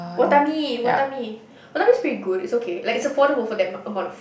Watami Watami Watami's pretty good it's okay like it's affordable for that amount amount of